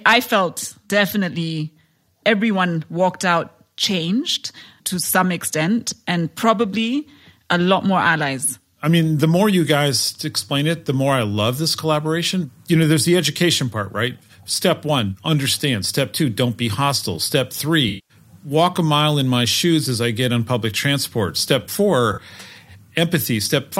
I felt definitely everyone walked out changed to some extent and probably a lot more allies. I mean, the more you guys explain it, the more I love this collaboration. You know, there's the education part, right? Step one, understand. Step two, don't be hostile. Step three, walk a mile in my shoes as I get on public transport. Step four, empathy. Step